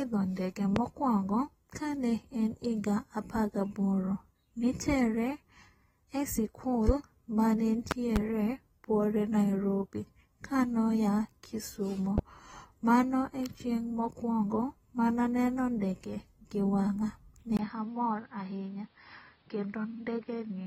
ndege mokuongo kane en higa apar gi aboro, nitere e sikul mane ntiere buore Nairobi kano ya Kisumo, mano e chieng' mokuongo mananeno ndege e wang'a, ne amor ahinya, kendo ndege ni